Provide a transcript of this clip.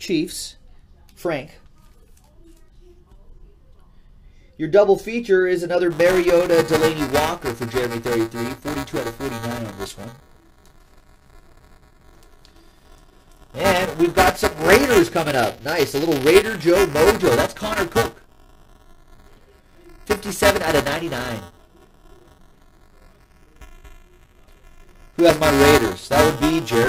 Chiefs, Frank. Your double feature is another Mariota Delanie Walker for Jeremy 33, 42 out of 49 on this one. And we've got some Raiders coming up. Nice. A little Raider Joe Mojo. That's Connor Cook. 57 out of 99. Who has my Raiders? That would be Jeremy